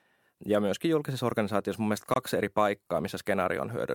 ja myöskin julkisessa organisaatiossa mun mielestä kaksi eri paikkaa, missä skenaario on hyödyllinen.